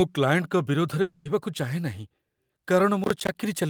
ମୁଁ କ୍ଲାଏଣ୍ଟଙ୍କ ବିରୋଧରେ କହିବାକୁ ଚାହେଁ ନାହିଁ କାରଣ ମୋର ଚାକିରି